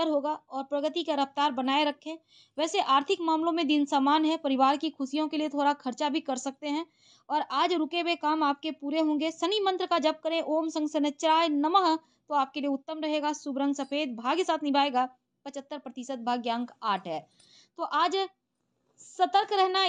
होगा और प्रगति का रफ्तार बनाए रखें वैसे आर्थिक मामलों में दिन समान है परिवार की खुशियों के लिए थोड़ा खर्चा भी कर सकते हैं और आज रुके हुए काम आपके पूरे होंगे शनि मंत्र का जप करें ओम संग सनचराय नम तो आपके लिए उत्तम रहेगा शुभ रंग सफ़ेद भाग्य साथ निभाएगा पचहत्तर प्रतिशत भाग्यांक आठ है तो आज सतर्क रहना